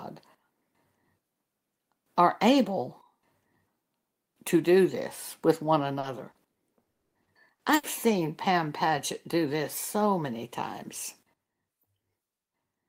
are able to do this with one another. I've seen Pam Paget do this so many times.